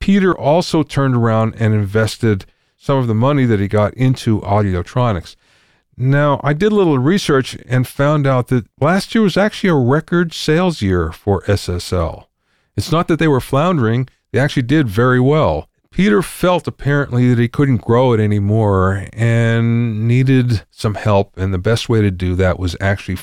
Peter also turned around and invested some of the money that he got into Audiotonix. Now, I did a little research and found out that last year was actually a record sales year for SSL. It's not that they were floundering, they actually did very well. Peter felt apparently that he couldn't grow it anymore and needed some help. And the best way to do that was actually